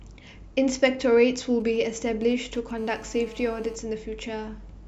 inspectorates will be established to conduct safety audits in the future